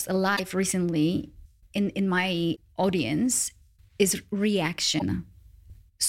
alive recently in, in my audience is reaction.